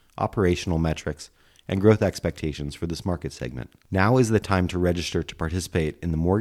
operational metrics, and growth expectations for this market segment. Now is the time to register to participate in the Mortgage